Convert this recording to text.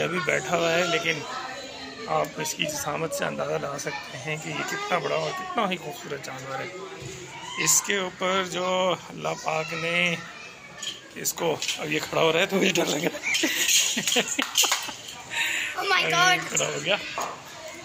अभी बैठा हुआ है लेकिन आप इसकी जसामत से अंदाज़ा लगा सकते हैं कि ये कितना बड़ा और कितना ही खूबसूरत जानवर है इसके ऊपर जो अल्लाह पाक ने इसको अब ये खड़ा हो रहा है तो मुझे डर लग रहा है oh खड़ा हो गया